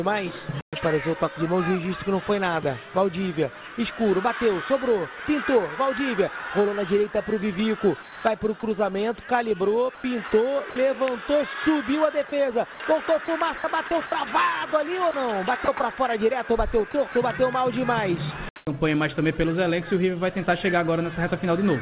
demais. Apareceu o toque de mão, o juiz disse que não foi nada. Valdívia, escuro, bateu, sobrou, pintou, Valdívia, rolou na direita para o Vivico, vai para o cruzamento, calibrou, pintou, levantou, subiu a defesa, voltou fumaça, bateu travado ali ou não? Bateu para fora direto, bateu torto, bateu mal demais. Campanha mais também pelos elencos e o River vai tentar chegar agora nessa reta final de novo.